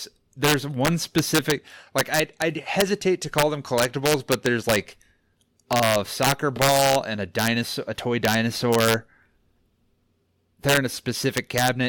There's one specific, like I I hesitate to call them collectibles, but there's like a soccer ball and a dinosaur, a toy dinosaur. They're in a specific cabinet.